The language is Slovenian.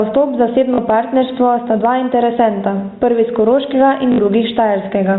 vstop v zasebno partnerstvo sta dva interesenta, prvi s Koroškega in drugi s Štajerskega.